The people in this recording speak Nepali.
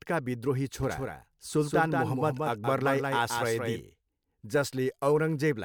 विद्रोही छोरा सुल्तान मुहम्मद अकबरलाई आश्रय दिए, जसले औरङ्गजेबलाई